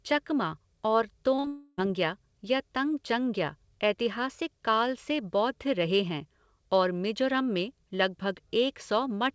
चकमा और तोंगचांग्या या तंचंग्या ऐतिहासिक काल से बौद्ध रहे हैं और मिजोरम में लगभग एक सौ मठ